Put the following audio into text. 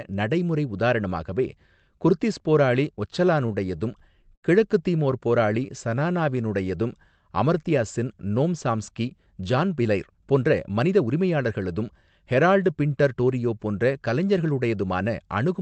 நடைமுறை உதாரணமாகவே குர்திஸ் போராளி ஒச்சலானுடையதும் கிழக்கு திமோர் போராளி ஸனானாவினுடையதும் Amartya Sen Noam Chomsky John Pilger போன்ற மனித உரிமையாளர்களதும் ஹெரால்ட் பின்ட்டர் டோரியோ போன்ற கலைஞர்களுடையதுமான